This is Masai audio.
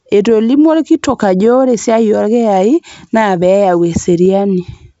Etolimuo olkitok ajo ore esiai oo lkiyai naa pee eyau eseriani